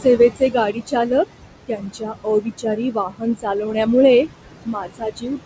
सेवेचे गाडीचालक त्यांच्या अविचारी वाहन चालवण्यामुळे माझा जीव